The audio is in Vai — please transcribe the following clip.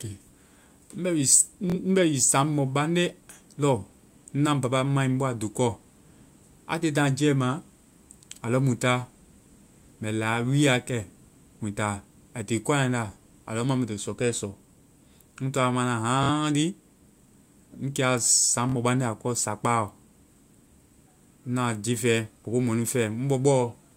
Ŋ bɛ wi-ŋ bɛ wi saŋ mɔbande lɔ, ŋnaã ŋ papa mai. Ŋ bɔa dukɔ. A tiie ta na jiiɛma, a lɔ mu ta. Mɛ laa wii wa kɛ mui ta. Ai ti kɔena ŋ na. A lɔ ma wo ŋ to sɔkɛ sɔ. Ŋ toa ma na haaŋli ŋ kea saaŋ mɔbande akɔ sakpa ɔ. Ŋ na jiifɛ, popo mɔɛnu fɛ. Ŋ bɔ bɔɔ,